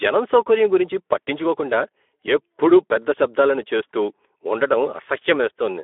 జనం సౌకర్యం గురించి పట్టించుకోకుండా, ఎప్పుడూ పెద్ద శబ్దాలను చేస్తూ ఉండడం అసహ్యమేస్తోంది.